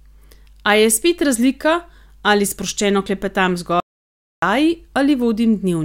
A je spet razlika, ali sproščeno klepetam z oddaji ali vodim